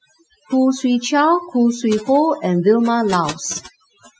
Khoo Swee Chiow Khoo Sui Hoe and Vilma Laus